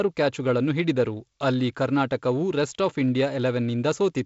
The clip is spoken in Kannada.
ಆರು ಕ್ಯಾಚುಗಳನ್ನು ಹಿಡಿದರು, ಅಲ್ಲಿ ಕರ್ನಾಟಕವು ರೆಸ್ಟ್ ಆಫ್ ಇಂಡಿಯಾ ಎಲೆವನ್ನಿಂದ ಸೋತಿತು.